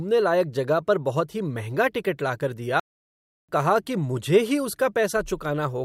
घूमने लायक जगह पर बहुत ही महंगा टिकट लाकर दिया कहा कि मुझे ही उसका पैसा चुकाना